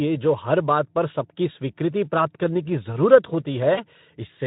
ये जो हर बात पर सबकी स्वीकृति प्राप्त करने की जरूरत होती है, इससे